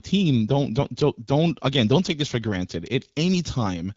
team, don't, don't, don't, don't. Again, don't take this for granted. At any time,